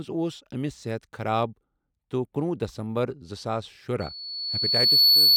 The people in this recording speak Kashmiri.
اوس امس صحت خراب تہِ کنُوُہ دسمبرس زٕ ساس شُراہ ہِیپاٹائٹس تہٕ